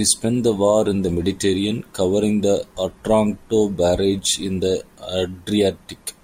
spent the war in the Mediterranean, covering the Otranto Barrage in the Adriatic.